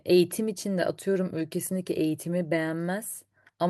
eğitim için de atıyorum ülkesindeki eğitimi beğenmez ama